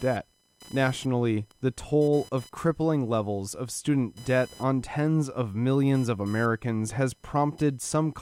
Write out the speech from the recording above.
Debt. Nationally, the toll of crippling levels of student debt on tens of millions of Americans has prompted some